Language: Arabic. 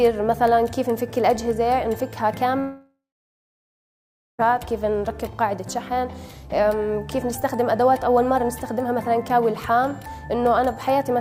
كثير مثلا كيف نفك الأجهزة نفكها كاملة شاشات كيف نركب قاعدة شحن كيف نستخدم أدوات أول مرة نستخدمها مثلا كاوي الحام إنه أنا بحياتي ما